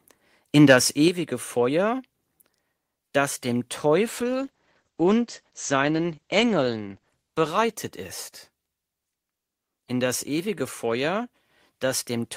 in das ewige Feuer, das dem Teufel und seinen Engeln bereitet ist. In das ewige Feuer, das dem